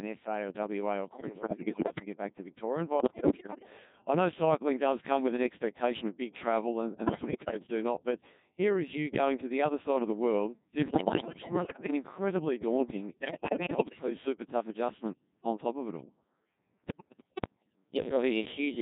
in SA or WA or Queensland because they have to get back to Victoria and vice versa. And I know cycling does come with an expectation of big travel, and, and the footy codes do not. But here is you going to the other side of the world, different language, must have been incredibly daunting, and, and then obviously a super tough adjustment on top of it all it was obviously a huge